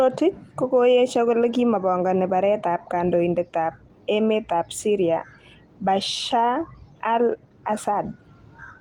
Rotich kokoyesho kole kimopogoni baret ab kondoidet ab emet tab Syria Bashar al asaad.